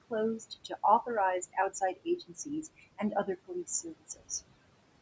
disclosed to authorised outside agencies and other police services.